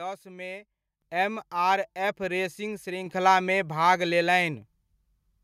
दसमे MRF racing श्रृङ्खलामे भाग लेलनि।